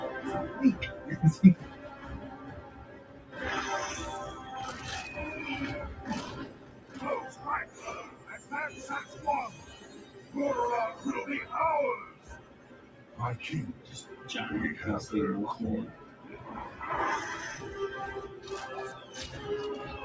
fleek. giant castle in the corner.